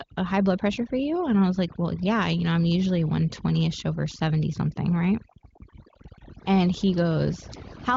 a high blood pressure for you? And I was like, Well, yeah, you know, I'm usually 120 ish over 70 something, right? And he goes, How